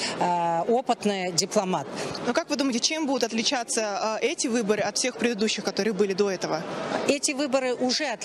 э, опытный дипломат. Но ну, как вы думаете, чем будут отличаться эти выборы от всех предыдущих, которые были до этого? Эти выборы уже